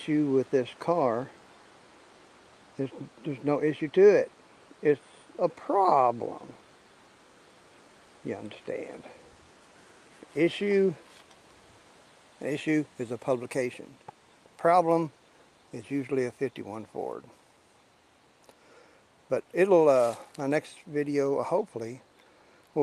issue with this car, there's, there's no issue to it. It's a problem. You understand. Issue, issue is a publication. Problem is usually a 51 Ford. But it'll, uh, my next video, uh, hopefully, will